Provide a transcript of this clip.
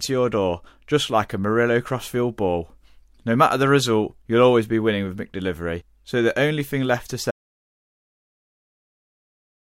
to your door, just like a Murillo Crossfield ball. No matter the result, you'll always be winning with McDelivery. So the only thing left to say